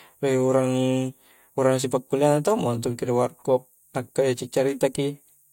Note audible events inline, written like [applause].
[hesitation] urang sipakullianga to montongki ri warkop akkae cari-carita ki